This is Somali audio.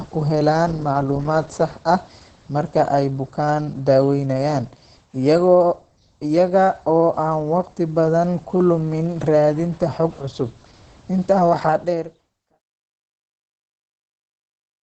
u helaan macluumaad sax ah marka ay bukaan daaweynayaan, iyagoo iyaga oo aan waqti badan ku lumin raadinta xog cusub. Intaa waxaa dheer, kaarka isbitaalka wuxuu